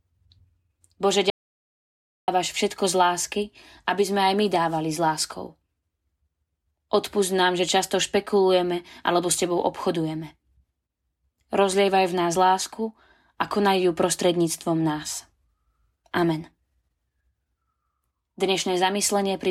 Bože, dávaš všetko z lásky, aby sme aj my dávali s láskou. Odpust nám, že často špekulujeme alebo s Tebou obchodujeme. Rozlievaj v nás lásku a konaj ju prostredníctvom nás. Amen. Dnešné zamyslenie